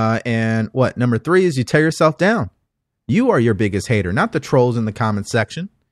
Uh, and what? Number three is you tear yourself down. You are your biggest hater, not the trolls in the comment section,